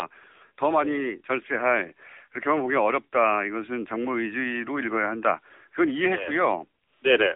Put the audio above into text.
더 많이 절세할 그렇게만 보기 어렵다. 이것은 장모 의지로 읽어야 한다. 그건 이해했고요. 네, 네.